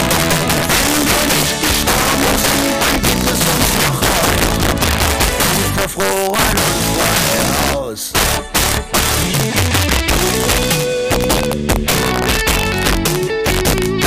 Und wenn wir nicht gestorben sind, dann gibt es uns noch heute. Unverfroren.